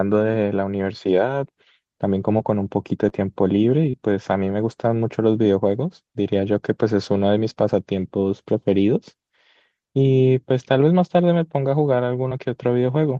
de la universidad, también como con un poquito de tiempo libre y pues a mí me gustan mucho los videojuegos, diría yo que pues es uno de mis pasatiempos preferidos y pues tal vez más tarde me ponga a jugar alguno que otro videojuego,